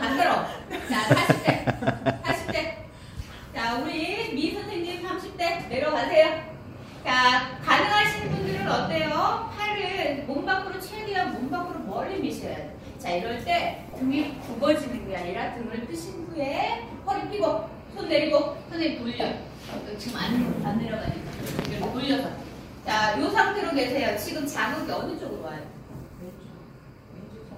반대로. 자, 40대. 40대. 자, 우리 미 선생님 30대 내려가세요. 자, 이럴 때 등이 굽어지는 게 아니라 등을 뜨신 후에 허리 펴고 손 내리고 선생님 돌려 지금 안, 안 내려가니까 이렇게 돌려서 자이 상태로 계세요 지금 자극이 어느 쪽으로 와요?